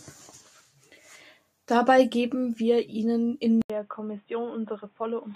Dabei geben wir Ihnen in der Kommission unsere volle